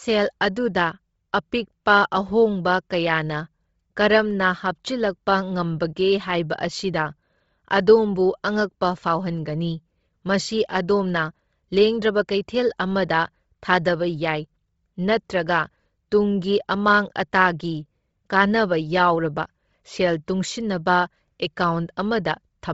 ꯁꯦꯜ ꯑꯗꯨꯗ ꯑꯄꯤꯛꯄ ꯑꯍꯣꯡꯕ ꯀꯌꯥꯅ ꯀꯔꯝꯅ ꯍꯥꯞꯆꯤꯜꯂꯛꯄ ꯉꯝꯕꯒꯦ ꯍꯥꯏꯕ ꯑꯁꯤꯅ ꯑꯗꯣꯝꯕꯨ ꯑꯉꯛꯄ ꯐꯥꯎꯍꯟꯒꯅꯤ, ꯃꯁꯤ ꯑꯗꯣꯝꯅ ꯂꯦꯡꯗ꯭ꯔꯕ ꯀꯩꯊꯦꯜ ꯑꯃꯗ ꯊꯥꯗꯕ ꯌꯥꯏ ꯅꯠꯇ꯭ꯔꯒ ꯇꯨꯡꯒꯤ ꯑꯃꯥꯡ ꯑꯇꯥꯒꯤ ꯀꯥꯟꯅꯕ ꯌꯥꯎꯔꯕ ꯁꯦꯜ ꯇꯨꯡꯁꯤꯟꯅꯕ ꯑꯦꯀꯥꯎꯟꯠ ꯑꯃꯗ